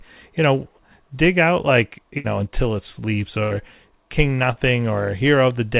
you know dig out like you know until it sleeps or King Nothing or Hero of the